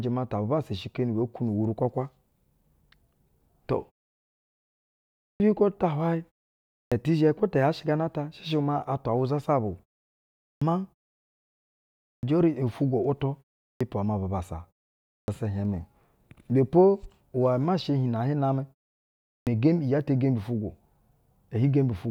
uwɛ maa ta bubassa shekeni bee-uwuru kwa kwa. To, iven kwo taa hwayɛ zhɛ, kwo ti yaa shɛ gana ata, shɛ shɛ maa atwa awɛ zasaba o, ama, majori, ufwugwo ‘wutu mepi iwɛ maa bubassa zasa-ihiɛƞmɛ o. Ibɛ po iwɛ masha hiƞ na ahiɛ namɛ inɛ gem, igɛtɛ gembi ufwugo, ehi gembi ufwugo